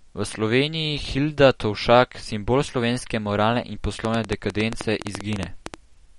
V Sloveniji Hilda Tovšak, simbol slovenske moralne in poslovne dekadence, izgine.